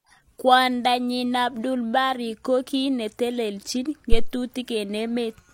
Kwondonyi Abdul Bari ko ki neteleljin ngatutik eng emet.